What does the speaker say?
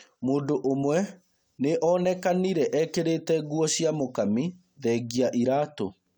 Mũndũũmwe nĩonekanĩre ekĩrĩte nguo cia Mũkami thengia iratũ.